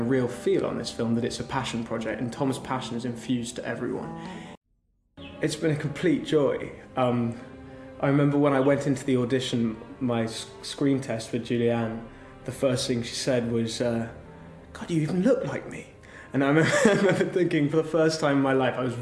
real feel on this film that it's a passion project and tom's passion is infused to everyone it's been a complete joy um, i remember when i went into the audition my screen test with julianne the first thing she said was, uh, God, you even look like me. And I remember, thinking for the first time in my life, I was